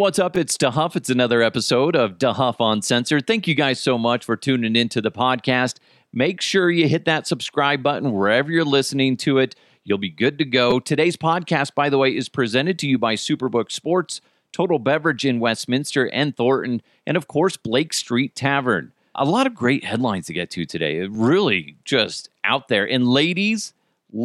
what's up? It's DeHuff. It's another episode of DeHuff Uncensored. Thank you guys so much for tuning into the podcast. Make sure you hit that subscribe button wherever you're listening to it. You'll be good to go. Today's podcast, by the way, is presented to you by Superbook Sports, Total Beverage in Westminster and Thornton, and of course, Blake Street Tavern. A lot of great headlines to get to today. Really just out there. And ladies,